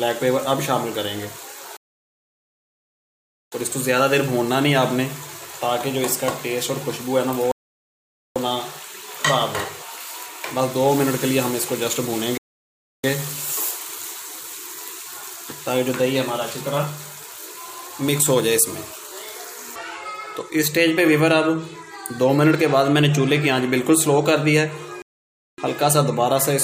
black pepper अब शामिल करेंगे और इसको ज़्यादा देर भूनना नहीं आपने ताकि जो इसका टेस्ट और खुशबू है ना वो ना ख़राब हो बस दो मिनट के लिए हम इसको जस्ट भूनेंगे ताकि जो दही हमारा अच्छी तरह मिक्स हो जाए इसमें तो इस स्टेज पे वीवर अब दो मिनट के बाद मैंने चूल्हे की आंच बिल्कुल स्लो कर दी है हल्का सा दोबारा सा इसमें